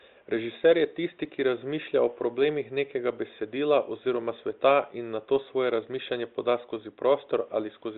Režiser je tisti, ki razmišlja o problemih nekega besedila oziroma sveta in nato svoje razmišljanje poda skozi prostor ali skozi